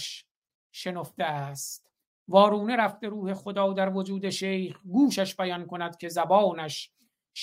شنفته است وارونه رفته روح خدا در وجود شیخ گوشش بیان کند که زبانش